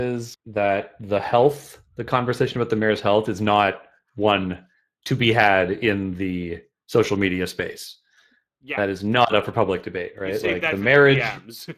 is that the health, the conversation about the Maer's health is not one to be had in the social media space. Yeah. That is not up for public debate, right? Like the marriage. The